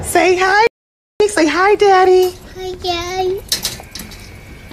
Say hi, Say hi, Daddy. Hi, Daddy.